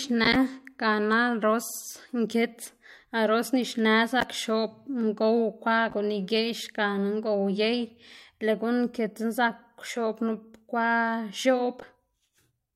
nisnë gana arros nkits, arros nixnë zak x̱oꞌb ngow kwa, guꞌn igeꞌx gana ngow uyey, lëꞌ guꞌn nkitsna zak x̱oꞌb nup kwa x̱oꞌb.